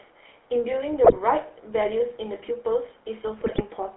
imbuing the right values in the pupils is also important